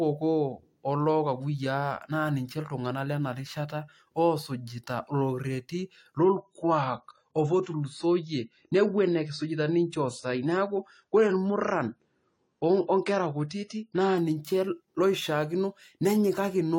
nokokoo olokakuyiaa na ninche iltung'anak lenarishata osujita olorrerri lorkuak apa otulusoyie, neeku eton esujita ake ninche osai. Neeku ore irmurran onkera kutitik na ninche loishaakino nenyikaki